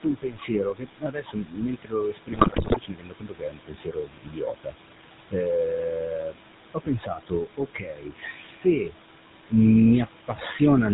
un pensiero che adesso mentre lo esprimo ad alta voce mi rendo conto che è un pensiero idiota. Eh, ho pensato, ok, se mi appassionano